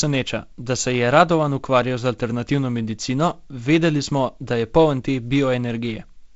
preseneča, da se je Radovan ukvarjal z alternativno medicino: 'Vedeli smo, da je poln te bioenergije.